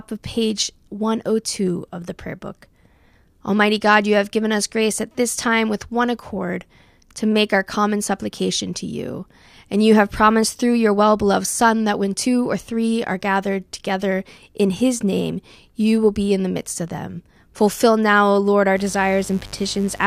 of page 102 of the prayer book. Almighty God, you have given us grace at this time with one accord to make our common supplication to you. And you have promised through your well beloved Son that when two or three are gathered together in his name, you will be in the midst of them. Fulfill now, O Lord, our desires and petitions